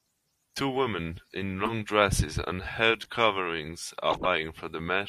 Two women in long dresses and head coverings are buying from a